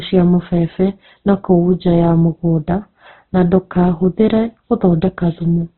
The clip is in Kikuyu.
cia mũbebe na kũu nja ya mũgũnda na ndũgacihuthĩre gũthondeka thumu.